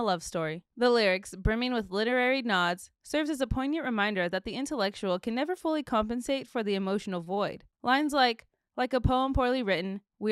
love story. The lyrics, brimming with literary nods, serves as a poignant reminder that the intellectual can never fully compensate for the emotional void. Lines like, like a poem poorly written, we